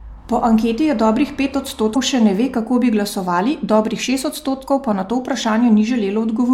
Po anketi jih dobrih pet odstotkov še ne ve, kako bi glasovali, dobrih šest odstotkov pa na to vprašanje ni želelo